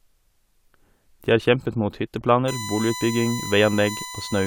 De har kjempet mot hytteplaner, boligutbygging, veianlegg og